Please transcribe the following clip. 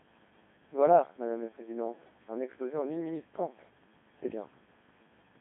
Voilà, madame la présidente, un exposé en une minute trente ! C’est bien.